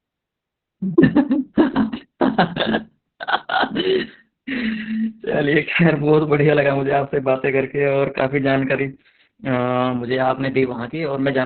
चलिए खैर बहुत बढ़िया लगा मुझे आपसे बातें करके और काफ़ी जानकारी अ, मुझे आपने दी वहाँ की और मैं जाना